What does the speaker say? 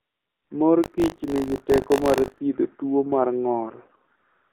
Mor Kich nigi teko mar thiedho tuwo mar ng'ol.